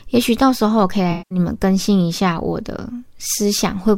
也许到时候我可以来们更新一下我的思想，会